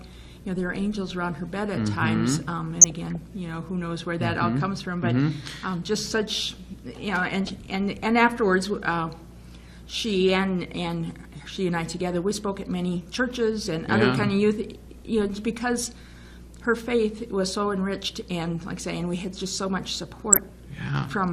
you know, there were angels around her bed at mm-hmm. times. Um, and again, you know, who knows where that all mm-hmm. comes from? But mm-hmm. um, just such, you know, and and and afterwards, uh, she and and she and I together, we spoke at many churches and yeah. other kind of youth, you know, because her faith was so enriched and like I say, and we had just so much support yeah. from